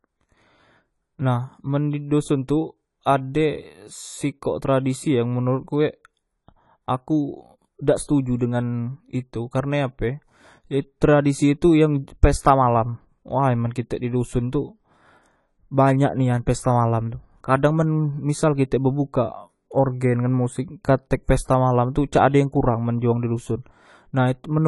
Nah men di doson tu ade sikok tradisi yang menurutku ek aku dak setuju dengan itu karne ape tradisi itu yang pesta malam way men kitek di doson tu banyak nian pesta malam tu kadang men misal kite bebukak kan orgen musik katek pesta malam tu cak ado yang kurang men uji wang di doson nah